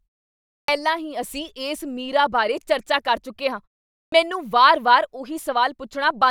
ਪਹਿਲਾਂ ਹੀ ਅਸੀਂ ਇਸ ਮੀਰਾ ਬਾਰੇ ਚਰਚਾ ਕਰ ਚੁੱਕੇ ਹਾਂ! ਮੈਨੂੰ ਵਾਰ ਵਾਰ ਉਹੀ ਸਵਾਲ ਪੁੱਛਣਾ ਬੰਦ